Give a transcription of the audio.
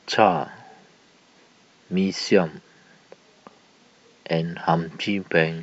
Acar Mee Siam and Hum Chim Peng